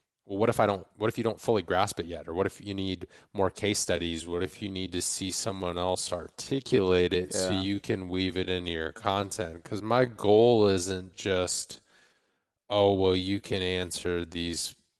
well, what if I don't? What if you don't fully grasp it yet? Or what if you need more case studies? What if you need to see someone else articulate it yeah. so you can weave it into your content? Because my goal isn't just, oh, well, you can answer these